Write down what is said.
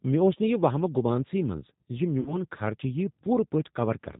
مےٚ اوس نہٕ یہ وہمہٕ گمان سٕے منٛز زِ میون خرچہٕ ییہ پوٗرٕ پٲٹھۍ کَور کرنہٕ۔